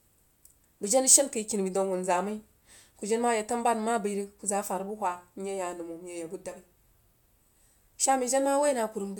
bəg jen rig shhankəi kini bəg daun whunzah mau kuh jen mah yag tanubari nmah bəi rig kuh zah afarbu wha mye yi a nau monn nye yag buh dabbai shaa məí jen mah woi nah kuh rig nbəi